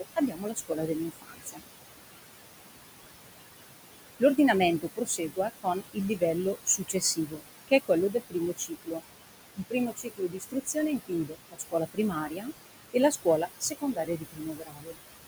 abbiamo la scuola dell'infanzia. L'ordinamento prosegue con il livello successivo, che è quello del primo ciclo. Il primo ciclo di istruzione include la scuola primaria e la scuola secondaria di primo grado.